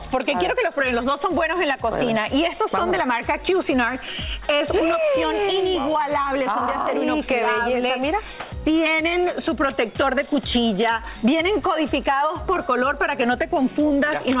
porque quiero que los prueben. Los dos son buenos en la cocina. Y estos son de la marca Cuisinart. Es una opción inigualable. Son de acero inoxidable. Mira tienen su protector de cuchilla, vienen codificados por color para que no te confundas y no